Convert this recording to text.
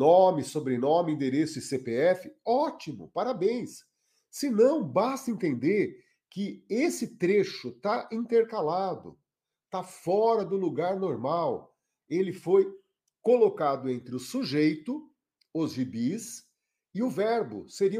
Nome, sobrenome, endereço e CPF. Ótimo, parabéns. Se não, basta entender que esse trecho está intercalado, está fora do lugar normal. Ele foi colocado entre o sujeito, os gibis, e o verbo seriam